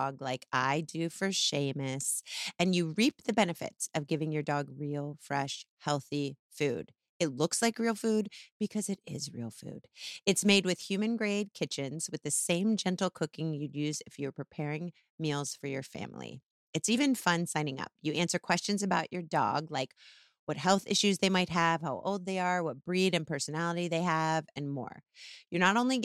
like I do for Seamus, and you reap the benefits of giving your dog real, fresh, healthy food. It looks like real food because it is real food. It's made with human grade kitchens with the same gentle cooking you'd use if you were preparing meals for your family. It's even fun signing up. You answer questions about your dog, like what health issues they might have, how old they are, what breed and personality they have, and more. You're not only